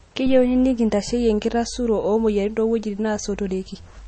Keyieuni nikindasheyie ingitasoro oomoyiaritin toowetin naasotoreki